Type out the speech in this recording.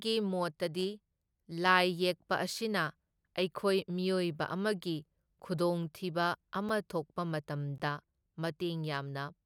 ꯃꯣꯠꯇꯗꯤ ꯂꯥꯏ ꯌꯦꯛꯄ ꯑꯁꯤꯅ ꯑꯩꯈꯣꯏ ꯃꯤꯑꯣꯏꯕ ꯑꯃꯒꯤ ꯈꯨꯗꯣꯡ ꯊꯤꯕ ꯑꯃ ꯊꯣꯛꯄ ꯃꯇꯝꯗ ꯃꯇꯦꯡ ꯌꯥꯝꯅ